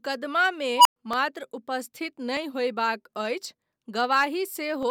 मुकदमामे मात्र उपस्थित नहि होयबाक अछि, गवाही सेहो